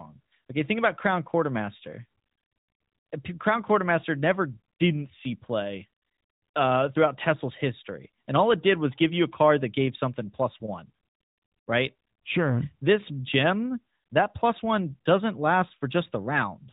Okay, think about Crown Quartermaster. Uh, Crown Quartermaster never didn't see play uh, throughout Tesla's history, and all it did was give you a card that gave something plus one, right? Sure. This gem, that plus one doesn't last for just the round.